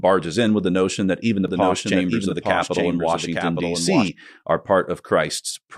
barges in with the notion that even the posh chambers of the Capitol in Washington, D.C. are part of Christ's